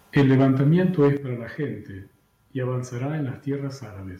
El levantamiento es para la gente y avanzará en las tierras árabes.